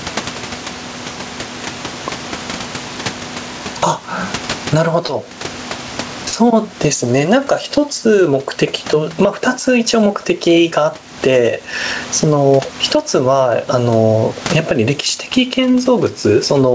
あ、なるほど。そうですね。なんか一つ目的と、まあ二つ一応目的があって、その一つは、あの、やっぱり歴史的建造物、その